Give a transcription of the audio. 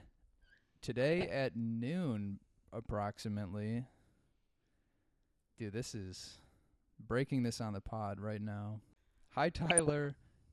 today at noon, approximately. Dude, this is breaking this on the pod right now. Hi, Tyler.